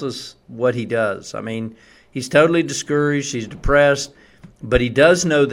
us what he does. I mean, he's totally discouraged, he's depressed, but he does know